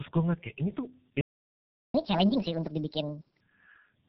terus gue ngeliat kayak ini tuh ini challenging sih untuk dibikin